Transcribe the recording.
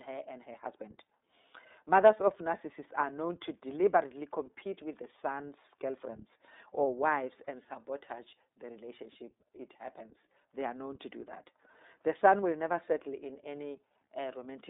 her and her husband. Mothers of narcissists are known to deliberately compete with the sons, girlfriends, or wives and sabotage the relationship. It happens. They are known to do that. The son will never settle in any uh, romantic